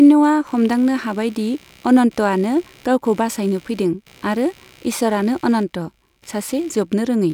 कौन्डिन्यआ हमदांनो हाबाय दि अनन्तआनो गावखौ बासायनो फैदों आरो इसोरानो अनन्त, सासे जोबनोरोङै।